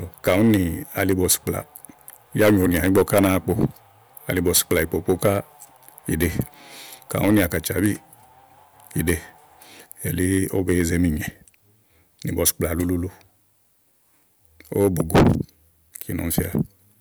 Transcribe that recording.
ka úni nì alibɔ̀sìkplà yá ù nyonìà ígbɔké à nàáa kpo alíbɔ̀sìkplà ìkpokpò ká ìɖe kayi úni nì ákàtiabíì ìɖe elí ówó be yize mìnyè nì bɔ̀sìkplàlulu ulu ówò bògò kíni ɔmi fíà.